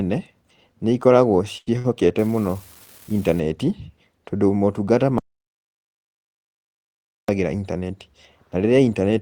nene nĩ ikoragwo ciĩhokete mũno intaneti, tondũ motungata mahũthagĩra intaneti, na rĩrĩa intaneti